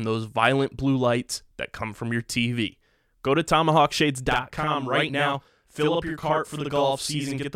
those violent blue lights that come from your TV. Go to tomahawkshades.com right now, fill up your cart for the golf season, get the